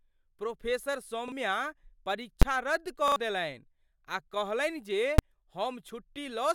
professor Saumya परीक्षा रद्द कऽ देलनि आ कहलनि जे हम छुट्टी लऽ